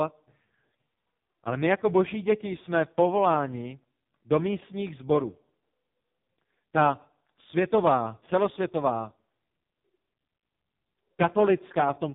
Ale my jako boží děti jsme povoláni do místních zborů. Ta světová, celosvětová katolická v tomto